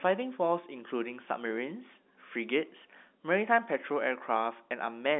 fighting force including submarines frigates maritime patrol aircraft and unmanned